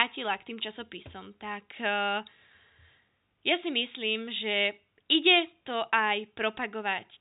vrátila k tým časopisom, tak e, ja si myslím, že ide to aj propagovať